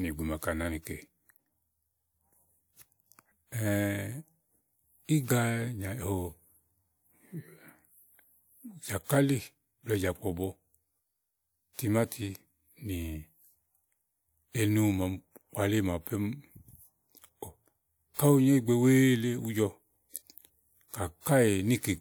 nì ìgbè màaké à nàáa nì kè íga nia óhoo jàkálì blèe jàkpɔ̀bɔ, timáti nì enu màa ɔmi kpalí màawu plémú. O ká ù nyo ìgbè wèe lèe ùú jɔm kakáèè níìkeke